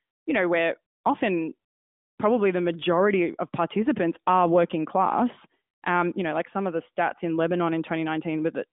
you know, where often probably the majority of participants are working class. Um, you know, like some of the stats in Lebanon in 2019 were that